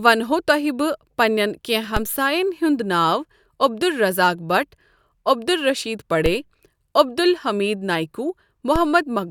ونہو تۄہہِ بہٕ پننٮ۪ن کینٛہہ ہمساین ہُنٛد ناو عبدالرزاق بٹھ عبدالرشید پڑے عبدالحمید نایِکوٗ محمد